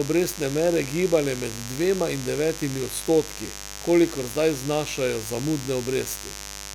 obrestne mere gibale med dvema in devetimi odstotki, kolikor zdaj znašajo zamudne obresti.